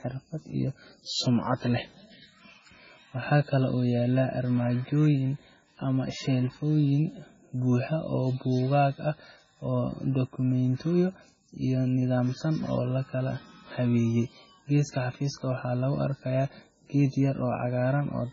xirfad iyo sumcad leh. Waxaa kaloo yaalla armaajooyin ama shelfyo buuxa oo buugaag ah iyo dukumiintiyo si nidaamsan loo kala habeeyey. Geeska xafiiska waxaa lagu arkayaa geed yaryar oo cagaaran oo